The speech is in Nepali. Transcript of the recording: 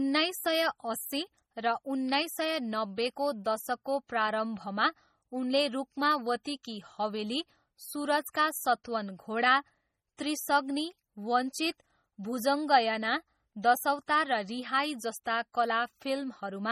उन्नाइस सय अस्सी र उन्नाइस सय नब्बेको दशकको प्रारम्भमा उनले रुक्मावती की हवेली, सुरज का सतवन घोडा, त्रिशग्नी, वञ्चित, भुजङ्गयना दशवतार र रिहाई जस्ता कला फिल्महरूमा